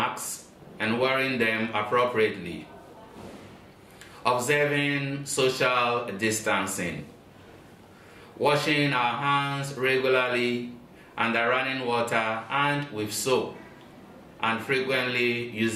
masks and wearing them appropriately. Observing social distancing. Washing our hands regularly under running water and with soap and frequently